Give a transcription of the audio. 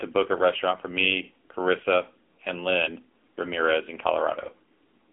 to book a restaurant for me, carissa and lynn ramirez in Colorado.